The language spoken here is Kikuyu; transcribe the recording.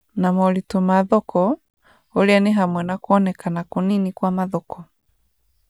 na moritũ ma thoko, ũrĩa nĩ hamwe na kuonekana kũnini kwa mathoko,